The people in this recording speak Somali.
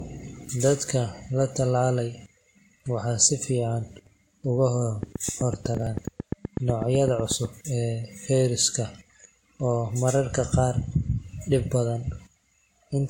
Dadka la tallaalay waxay si fiican uga hortagaan noocyada cusub ee fayraska oo mararka qaar dhib badan.